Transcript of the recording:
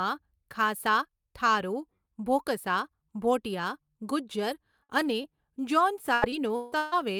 ખાસા, થારુ, ભોકસા, ભોટીયા, ગુજ્જર અને જૌનસારીનો સમાવેશ